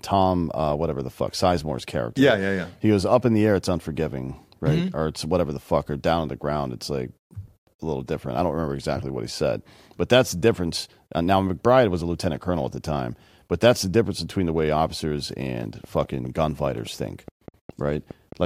Tom, uh, whatever the fuck, Sizemore's character. Yeah, yeah, yeah. He goes up in the air, it's unforgiving, right? Mm-hmm. Or it's whatever the fuck, or down on the ground, it's like a little different. I don't remember exactly what he said, but that's the difference. Uh, now McBride was a lieutenant colonel at the time, but that's the difference between the way officers and fucking gunfighters think, right?